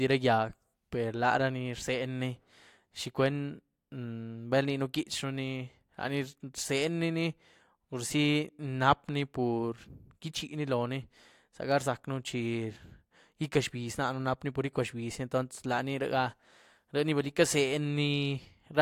ra gyiag per larani rzenyni ¿xi cwuen? bal iniéënu quich'nuni, lani rzenynini purzi nap'ni pur gichiní loóhni zaga rzac'nu chi icazbiz náaën, nap'ni pur icazbiz ni, entons laní ríëá ríéni bili cazeny ni